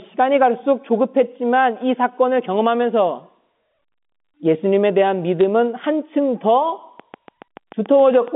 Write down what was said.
시간이 갈수록 조급했지만 이 사건을 경험하면서 예수님에 대한 믿음은 한층 더 두터워졌고